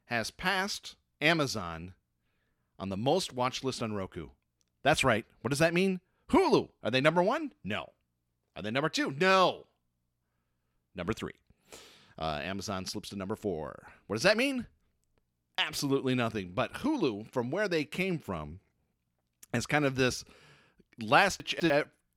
has passed Amazon on the most watched list on Roku. That's right. What does that mean? Hulu. Are they number one? No. Are they number two? No. Number three. Uh, Amazon slips to number four. What does that mean? Absolutely nothing. But Hulu, from where they came from, as kind of this last ditch e-